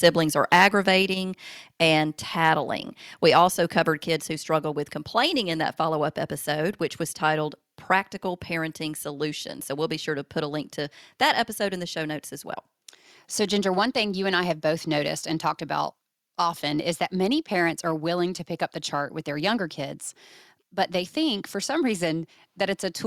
siblings are aggravating and tattling. We also covered kids who struggle with complaining in that follow up episode, which was titled Practical Parenting Solutions. So we'll be sure to put a link to that episode in the show notes as well. So, Ginger, one thing you and I have both noticed and talked about often is that many parents are willing to pick up the chart with their younger kids, but they think for some reason that it's a